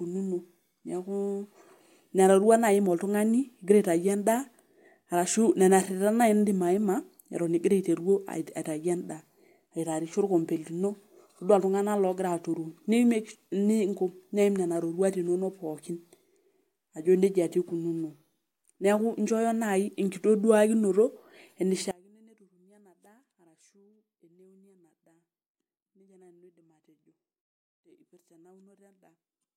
eikununo, neeku nena roruata naai iim oltungani egira aitayu endaa ino, arashu nena rerenat naai idim aima eton egira aitayu endaa. Aitaarisha olkombe todu iltunganak loogira aaturu neiim nena roruata inono pookin ajo nejia taa eikunono. Neeku injooyo naai engitaduakinoto ,enishaakino